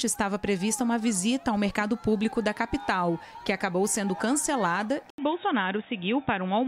estava estava prevista uma visita ao mercado público da capital, que acabou sendo cancelada e Bolsonaro seguiu para um